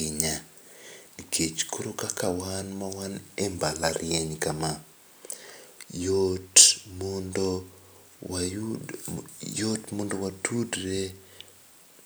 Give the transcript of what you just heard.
ahinya nikech koro kata wan ma wan e mbalariany ka ma yot mondo wayud yot mondo watudre